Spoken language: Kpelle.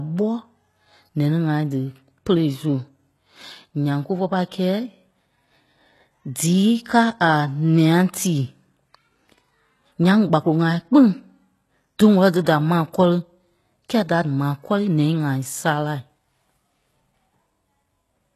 ɓɔ́ nɛni ŋai dí pêlei su. Ǹyaŋ kúfe pâi kɛ̂i díi káa a nɛyâa tii. Ǹyaŋ gbakolo ŋai kpîŋ dí ŋ̀wɛli dí da ma kɔ́ri, kɛ́ɛ da m̀aa kɔ́rii nɛnî ŋai sârai.